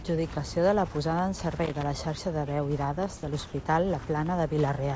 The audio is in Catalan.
Adjudicació de la posada en servei de la xarxa de veu i dades de l'Hospital La Plana de Vila-real.